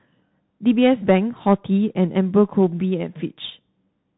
D B S Bank Horti and Abercrombie and Fitch